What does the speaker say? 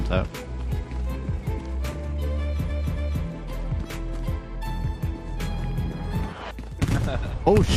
out. oh